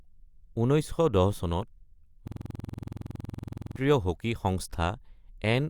১৯১০ চনত ৰাষ্ট্ৰীয় হকী সংস্থা